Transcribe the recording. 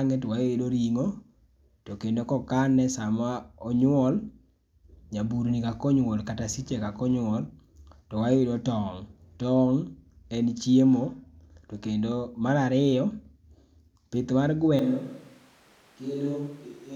to wayudo ringo, to kendo ka okane sa ma onyuol, nyaburni ka kata siche ka ka onyuol to wayudo tong',tong' en chiemo to kendo mar ariyo pith mar gweno kelo